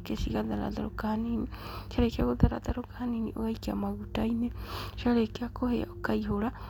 cigatheratherũka hanini, ciarĩkia gũtheratherũka hanini ũgaikia maguta-inĩ. Ciarĩkia kũhĩa ũkaihũra